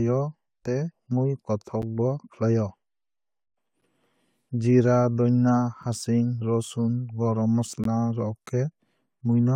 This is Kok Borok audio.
o tei mui kothok bo khlai o. Jeera doina haching rosung gorom mosola rok khe mui no